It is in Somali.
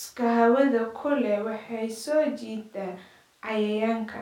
hawada kuleh waxay soo jiitaa cayayaanka.